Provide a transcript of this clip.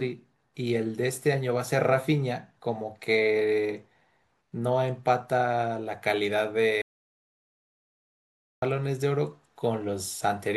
y el de este año va a ser Rafinha, como que no empata la calidad de balones de oro con los anteriores,